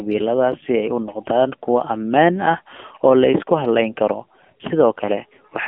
qabiilada si ay u noqdaan kuwo ammaan ah oo la isku halleyn karo. Sidoo kale, waxaa